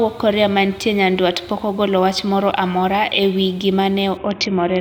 Korea mantie nyanduat pok ogolo wach moro amora e wi gima ne otimoreno.